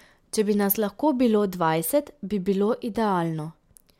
Če bi nas lahko bilo dvajset, bi bilo idealno ...